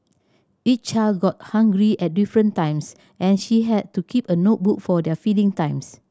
each child got hungry at different times and she had to keep a notebook for their feeding times